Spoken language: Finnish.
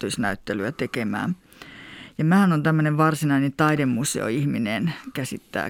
tekemään. Ja mähän on tämmöinen varsinainen taidemuseoihminen käsittääkseni,